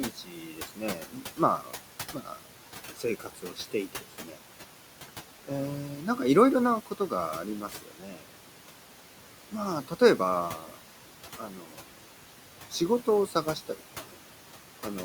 日ですね、まあまあ、生活をしていてですね、えー、なんかいろいろなことがありますよね。まあ、例えば、あの、仕事を探したりとかね、あの、